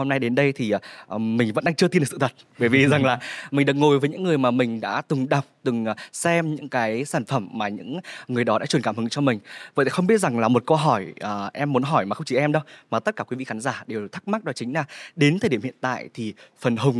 hôm nay đến đây thì uh, mình vẫn đang chưa tin được sự thật bởi vì rằng là mình được ngồi với những người mà mình đã từng đọc từng ờ, xem những cái sản phẩm mà những người đó đã truyền cảm hứng cho mình vậy thì không biết rằng là một câu hỏi à, em muốn hỏi mà không chỉ em đâu mà tất cả quý vị khán giả đều thắc mắc đó chính là đến thời điểm hiện tại thì phần hùng